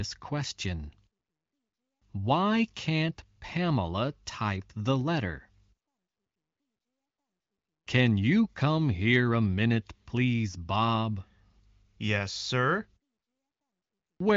question Why can't Pamela type the letter? Can you come here a minute, please, Bob? Yes, sir.